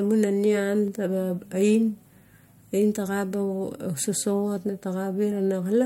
lamon a namun taxa oin, oin taxa ba sosongot, netaxa vet ana xalap